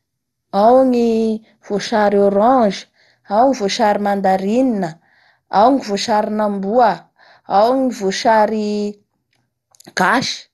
ao ny voasary orange, ao ny voasary mandarine, ao ny voasarin'amboa, ao ny voasary gasy,